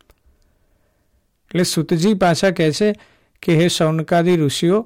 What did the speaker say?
એટલે સુતજી પાછા કહે છે કે હે શૌનકાદી ઋષિઓ